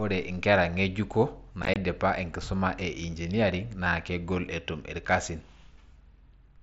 ore inkera ng'ejuko naidipa enkisuma e engineering naa kegol etum irkasin